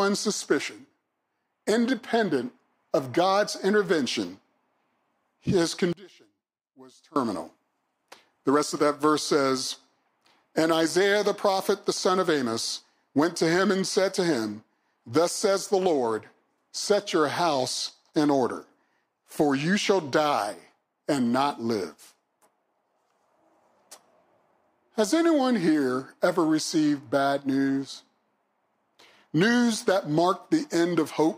suspicion. Independent of God's intervention, his condition was terminal. The rest of that verse says, and Isaiah the prophet, the son of Amos, went to him and said to him, Thus says the Lord, set your house in order, for you shall die and not live. Has anyone here ever received bad news? News that marked the end of